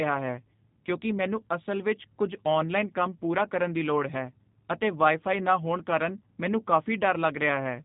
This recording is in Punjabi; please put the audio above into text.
ਰਿਹਾ ਹੈ ਕਿਉਂਕਿ ਮੈਨੂੰ ਅਸਲ ਵਿੱਚ ਕੁੱਝ ਔਨਲਾਈਨ ਕੰਮ ਪੂਰਾ ਕਰਨ ਦੀ ਲੋੜ ਹੈ, ਅਤੇ ਵਾਈ ਫ਼ਾਈ ਨਾ ਹੋਣ ਕਾਰਨ ਮੈਨੂੰ ਕਾਫ਼ੀ ਡਰ ਲੱਗ ਰਿਹਾ ਹੈ"